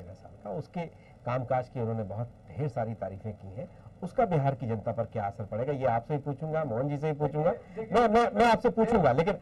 तेरह साल का उसके कामकाज की उन्होंने बहुत ढेर सारी तारीफें की हैं उसका बिहार की जनता पर क्या असर पड़ेगा ये आपसे ही पूछूंगा मोहन जी से ही पूछूंगा मैं मैं मैं आपसे पूछूंगा लेकिन